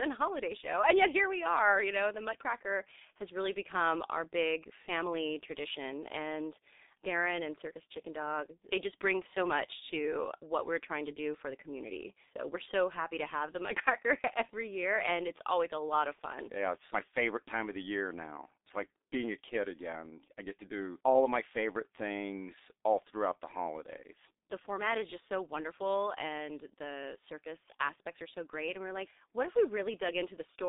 and Holiday Show and yet here we are, you know, the Muttcracker has really become our big family tradition and Darren and Circus Chickendog, they just bring so much to what we're trying to do for the community. So we're so happy to have the Muttcracker every year, and it's always a lot of fun. Yeah, it's my favorite time of the year now. It's like being a kid again. I get to do all of my favorite things all throughout the holidays the format is just so wonderful and the circus aspects are so great. And we're like, what if we really dug into the